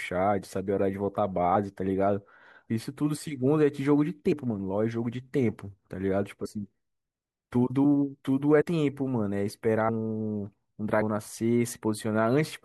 puxar, de saber a hora de voltar à base, tá ligado? Isso tudo, segundo, é de jogo de tempo, mano. LoL é jogo de tempo, tá ligado? Tipo assim, tudo, tudo é tempo, mano. É esperar um, um dragão nascer, se posicionar. Antes, tipo